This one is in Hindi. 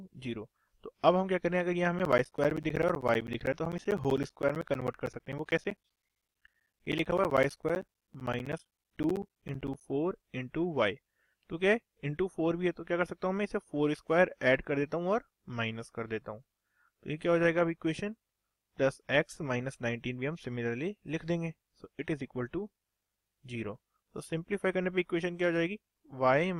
0 तो अब हम क्या करें अगर यहाँ हमें y स्क्वायर भी दिख रहा है और y भी दिख रहा है तो हम इसे होल स्क्वायर में कन्वर्ट कर सकते हैं वो कैसे ये लिखा हुआ है Y square minus two into four into Y तो क्या इंटू फोर भी है तो क्या कर सकता हूँ मैं इसे फोर स्क्वायर एड कर देता हूँ और माइनस कर देता हूँ तो ये क्या हो जाएगा अब equation plus X minus nineteen भी हम सिमिलरली लिख देंगे so it is equal to zero तो सिंप्लीफाई करने पे इक्वेशन क्या हो जाएगी वाई